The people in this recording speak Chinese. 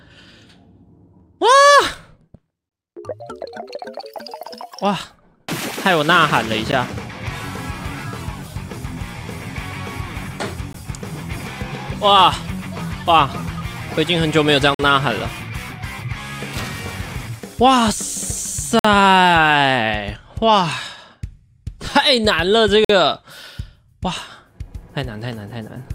哇！哇！害有呐喊了一下。哇！哇！我已经很久没有这样呐喊了。哇塞！哇！太难了这个！哇！太难太难太难！